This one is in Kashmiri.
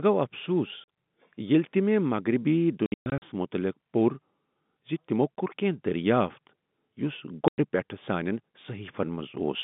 گوٚو افسوس ییلِہ تِہ مےٚ مغربی دنیاہس متعلق پوٚر زِ تِمو کوٚر کینٛہہ دریافت یُس گۄڈٕ پیٹھ سانین صحیفن منٛز اوس